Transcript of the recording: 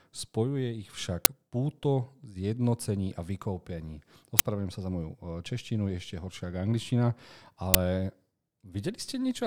Spojuje ich však púto zjednocení a vykoupení. Ospravedlňujem sa za moju e, češtinu, je ešte horšia ako angličtina, ale videli ste niečo